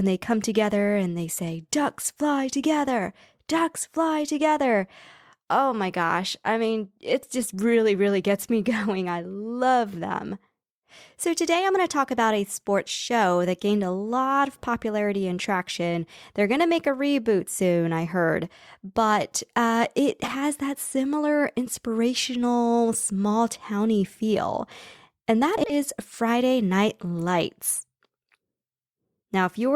they come together and they say, ducks fly together, ducks fly together. Oh my gosh. I mean, it just really, really gets me going. I love them. So, today I'm going to talk about a sports show that gained a lot of popularity and traction. They're going to make a reboot soon, I heard, but uh, it has that similar inspirational, small towny feel, and that is Friday Night Lights. Now, if you're